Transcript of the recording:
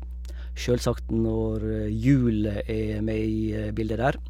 Sjølsagt når hjulet er med i bildet der.